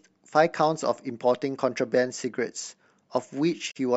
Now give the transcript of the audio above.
five counts of importing contraband cigarettes of which he